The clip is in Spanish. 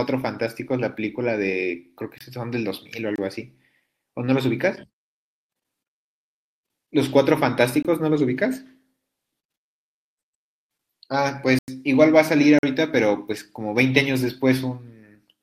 Cuatro Fantásticos, la película de, creo que son del 2000 o algo así. ¿O no los ubicas? ¿Los Cuatro Fantásticos no los ubicas? Ah, pues igual va a salir ahorita, pero pues como 20 años después un,